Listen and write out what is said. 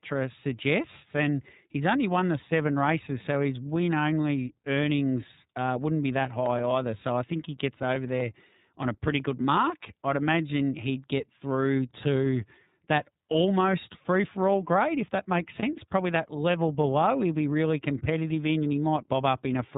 suggests. And he's only won the seven races, so his win only earnings uh, wouldn't be that high either. So I think he gets over there on a pretty good mark. I'd imagine he'd get through to that almost free for all grade, if that makes sense. Probably that level below, he'll be really competitive in, and he might bob up in a free